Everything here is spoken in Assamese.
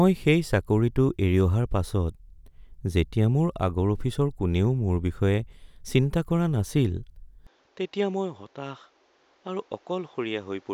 মই সেই চাকৰিটো এৰি অহাৰ পাছত যেতিয়া মোৰ আগৰ অফিচৰ কোনেও মোৰ বিষয়ে চিন্তা কৰা নাছিল তেতিয়া মই হতাশ আৰু অকলশৰীয়া হৈ